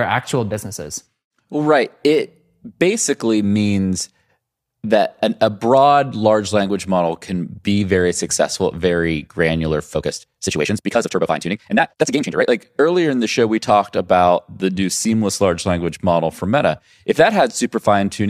actual businesses. Well, right. It basically means that an, a broad large language model can be very successful at very granular focused situations because of turbo fine tuning. And that that's a game changer, right? Like earlier in the show, we talked about the new seamless large language model for Meta. If that had super fine tuning,